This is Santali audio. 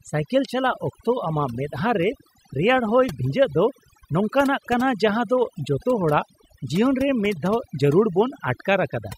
ᱥᱟᱭᱠᱮᱞ ᱪᱟᱞᱟᱣ ᱚᱠᱛᱚ ᱟᱢᱟᱜ ᱢᱮᱛᱦᱟ ᱨᱮ ᱨᱮᱭᱟᱲ ᱦᱚᱭ ᱵᱷᱤᱡᱟᱹᱜ ᱫᱳ ᱱᱚᱝᱠᱟᱱᱟᱜ ᱠᱟᱱᱟ ᱡᱟᱦᱟᱸ ᱫᱚ ᱡᱚᱛᱚ ᱦᱚᱲᱟᱜ ᱡᱤᱭᱚᱱ ᱨᱮ ᱢᱤᱫ ᱫᱷᱟᱣ ᱡᱟᱹᱨᱩᱲ ᱵᱚᱱ ᱟᱴᱠᱟᱨ ᱟᱠᱟᱫᱼᱟ ᱾